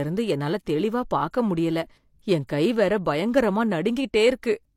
இருந்து என்னால தெளிவா பாக்க முடியல, என் கை வேற பயங்கரமா நடுங்கிட்டே இருக்கு.